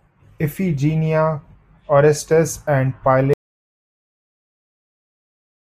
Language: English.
Iphigeneia, Orestes, and Pylades